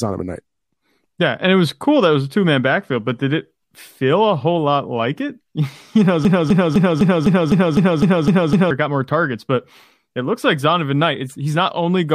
Zonovan Knight. Yeah, and it was cool that it was a two man backfield, but did it feel a whole lot like it? you know, got more targets, but it looks like Zonovan Knight. It's, he's not only